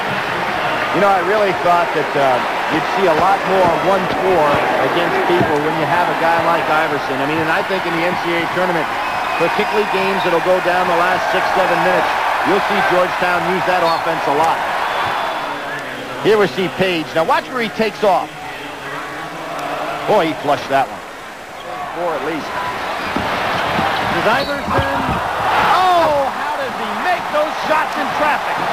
You know, I really thought that uh, you'd see a lot more 1-4 against people when you have a guy like Iverson. I mean, and I think in the NCAA tournament, particularly games that'll go down the last six, seven minutes, you'll see Georgetown use that offense a lot. Here we see Page. Now watch where he takes off. Boy, he flushed that one four at least. Does Iverson... Oh, how does he make those shots in traffic?